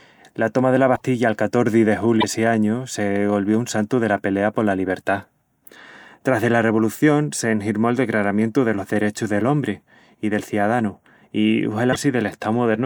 La toma dela Bastilla el catorzi de juliu d'essi añu se golvió un santu dela pelea pola libertá. Tras dela revolución, se enhirmó el Decraramientu delos Derechus del Ombri i del Ciadanu i hue la basi del estau modernu